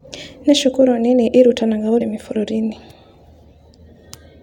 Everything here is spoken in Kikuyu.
Nĩ cukuru nini irutanaga ũrĩmi bũrũri-nĩ